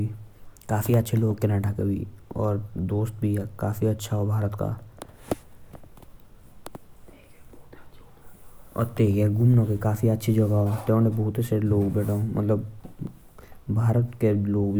काफी अच्छा दोस्त आ। तैके घूमने का भी